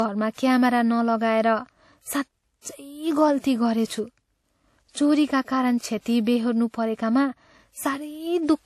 घरमा क्यामेरा नलगाएर साँच्चै गल्ती गरेछु। चोरीका कारण क्षति बेहोर्न परेकामा साह्रै